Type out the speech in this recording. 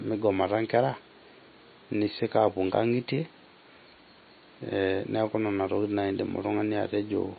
migomata inkera , nisik apuo nkangitie ee niaku nena tokitin naji indim atejo oltungani atejo